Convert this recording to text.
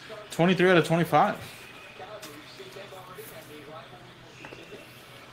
23 out of 25.